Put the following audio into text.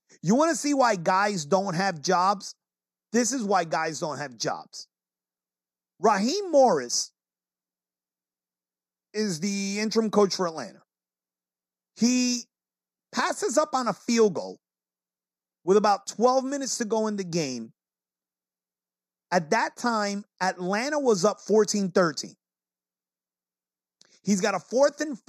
You want to see why guys don't have jobs? This is why guys don't have jobs. Raheem Morris is the interim coach for Atlanta. He passes up on a field goal with about 12 minutes to go in the game. At that time, Atlanta was up 14 13. He's got a fourth and